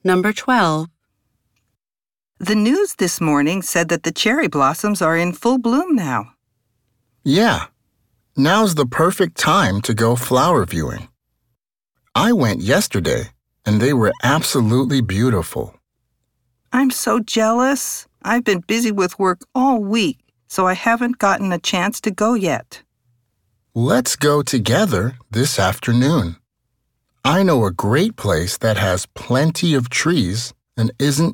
Number 12. The news this morning said that the cherry blossoms are in full bloom now. Yeah. Now's the perfect time to go flower viewing. I went yesterday, and they were absolutely beautiful. I'm so jealous. I've been busy with work all week, so I haven't gotten a chance to go yet. Let's go together this afternoon. I know a great place that has plenty of trees and isn't